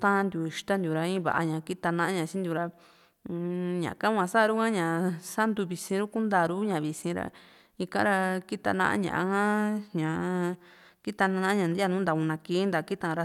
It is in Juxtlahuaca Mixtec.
tantiu ixta ntiura ii va´a ña kita na´a ña sintiu ra u-m ñaka huasaru ha ña santu visi ru kuntáru ña visi ra ikara kita náa ña´a ka ñaa kita na ña yanu nta una kii kita ña ra